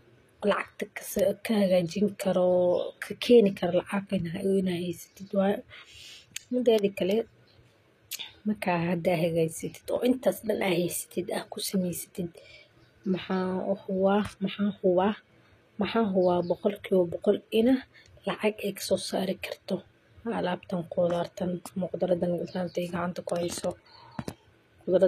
dikris herkulka, waxan hubaa boqolkiba boqol iney lacag kasoi sari karto khudradan gacanta ay kuheysa .